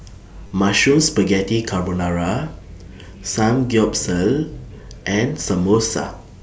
Mushroom Spaghetti Carbonara Samgyeopsal and Samosa